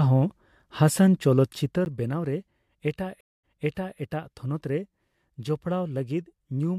ᱦᱟᱥᱟᱱ ᱪᱚᱞᱚᱛ ᱪᱤᱛᱟᱹᱨ ᱵᱮᱱᱟᱣ ᱨᱮ ᱮᱴᱟᱜ ᱮᱴᱟᱜ ᱛᱷᱚᱱᱚᱛᱨᱮ ᱡᱚᱯᱚᱲᱟᱣ ᱞᱟᱹᱜᱤᱛ